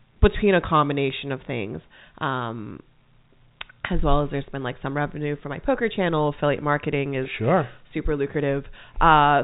between a combination of things, um, as well as there's been like some revenue from my poker channel. Affiliate marketing is sure. super lucrative. Uh,